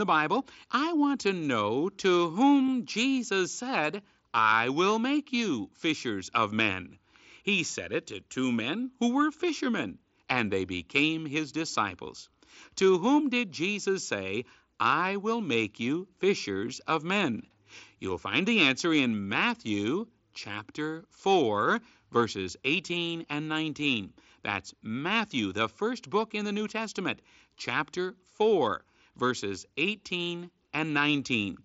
the Bible. I want to know to whom Jesus said, I will make you fishers of men. He said it to two men who were fishermen, and they became his disciples. To whom did Jesus say, I will make you fishers of men? You'll find the answer in Matthew chapter 4, verses 18 and 19. That's Matthew, the first book in the New Testament, chapter 4, verses 18 and 19.